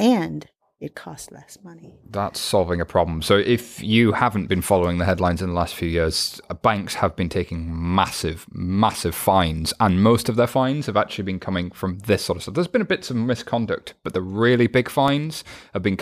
and it costs less money. That's solving a problem. So, if you haven't been following the headlines in the last few years, banks have been taking massive, massive fines, and most of their fines have actually been coming from this sort of stuff. There's been a bit of misconduct, but the really big fines have been